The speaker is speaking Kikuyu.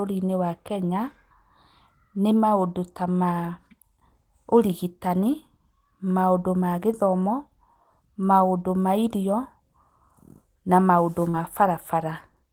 wa Kenya, nĩ maũndũ ta maũrigitani, maũndũ ma gĩthomo, maũndũ mairio, na maũndũ mabarabara.